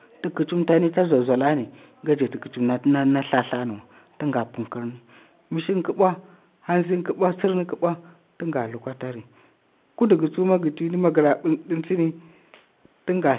tig kicimtani ta zol zolani, ga jakti kici nati na thlathlaniwa tin ga pun kirni, mishin ƙi bwa, hatsi ki bwa tsirnga ki bwa tin nga lukwa tarri. Kudika tsuwa mi gra ɗimtsini, tin ga